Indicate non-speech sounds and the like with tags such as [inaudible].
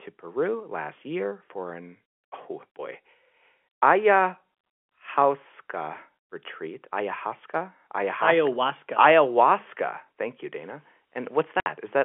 to Peru last year for an, [laughs] oh boy, ayahuasca retreat. Ayahuasca? Ayahuasca. Ayahuasca. Ayahuasca. Thank you, Dana. And what's that? Is that